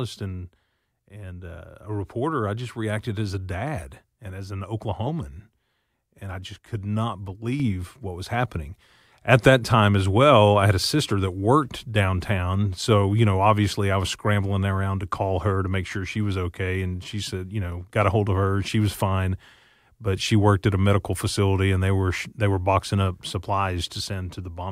and and uh, a reporter, I just reacted as a dad and as an Oklahoman, and I just could not believe what was happening. At that time as well, I had a sister that worked downtown, so you know, obviously, I was scrambling around to call her to make sure she was okay, and she said, you know, got a hold of her, she was fine but she worked at a medical facility and they were they were boxing up supplies to send to the bombing